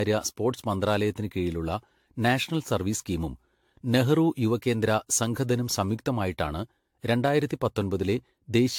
sports മന്ത്രാലയത്തിന് കീഴിലുള്ള national service സ്ക്കീമും, നെഹ്റു യുവകേന്ദ്ര സംഘഥനും സംയുക്തമായിട്ടാണ് രണ്ടായിരത്തി പത്തൊൻപതിലെ ദേശീയ